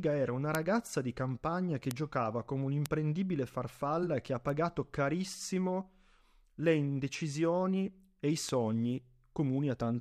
era una ragazza di campagna che giocava come un'imprendibile farfalla che ha pagato carissimo le indecisioni e i sogni comuni a tante